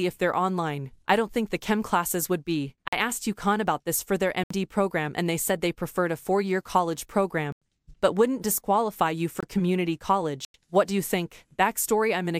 if they're online? I don't think the chem classes would be. I asked UConn about this for their MD program, and they said they preferred a four year college program, but wouldn't disqualify you for community college. What do you think? Backstory I'm an